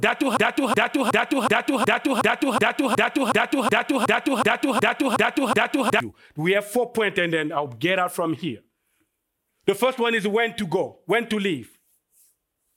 you. We have four points, and then I'll get out from here. The first one is when to go, when to leave.